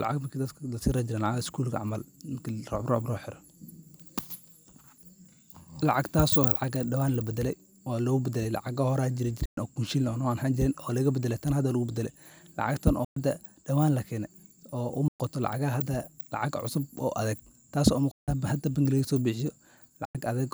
lacagtaas waxay la mid